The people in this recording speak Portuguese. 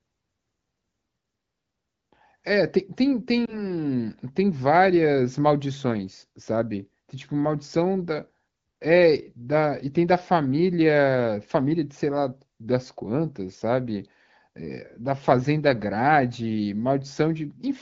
É, tem, tem, tem, tem várias maldições, sabe? Tem tipo maldição da, É, da, e tem da família, família de sei lá das quantas, sabe? É, da Fazenda Grade, Maldição de.